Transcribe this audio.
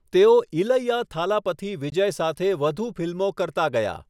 તેઓ ઇલૈયા થાલાપથી વિજય સાથે વધુ ફિલ્મો કરતા ગયા.